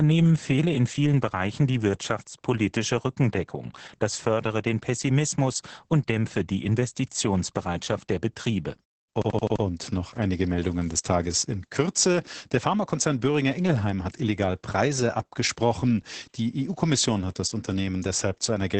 Unternehmen fehle in vielen Bereichen die wirtschaftspolitische Rückendeckung. Das fördere den Pessimismus und dämpfe die Investitionsbereitschaft der Betriebe. Und noch einige Meldungen des Tages in Kürze. Der Pharmakonzern Böhringer Ingelheim hat illegal Preise abgesprochen. Die EU-Kommission hat das Unternehmen deshalb zu einer